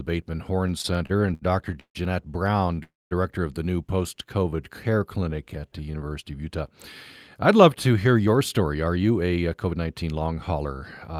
Bateman Horne Center and Dr. Jeanette Brown, director of the new post COVID care clinic at the University of Utah. I'd love to hear your story. Are you a uh, COVID 19 long hauler?